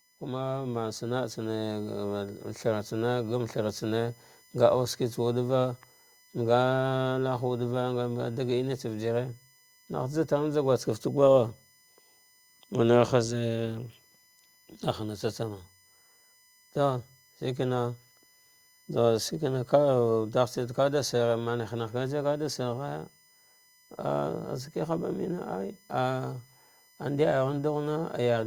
Kuma mansana'u tsane thara tsane game thara tsane nga'au shitsawuchva ngakh wudeva ngh dadi natsa ujire, nah jataramga gu skeefte gwagha manewa harhe nahna tsati tsama to shikina juv shikena dagsh katsa kada sar ghaya ah atsan kihaba mene re ah ndiarun dughna, ah yardi